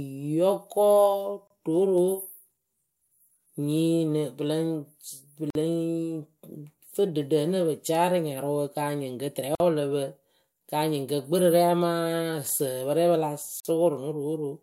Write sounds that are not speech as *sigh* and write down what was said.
yɨɨ yɔkɔɔ rooroo. Nyii nɨ, pɨ lɨŋ. *unintelligible* pɨ lɨŋ fɨ ɖɨ ɖǝǝnɨ pɨ caa rɨ nyarɨwǝ ka anyɩŋ ŋkǝ tɨrɛ wɨ lǝ pǝ. Ka anyɩŋ ŋkǝ gbɨrɨrɛ amaa ǝsǝǝpɨrɛ pɨ la sʊʊrʊ nɨ rooroo!